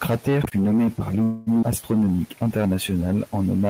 cratère fut nommé par l'Union astronomique internationale en hommage